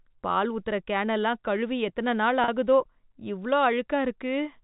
பால் ஊத்தற கேன் எல்லாம் கழுவி எத்தன நாள் ஆகுதோ. இவ்ளோ அழுக்கா இருக்கு.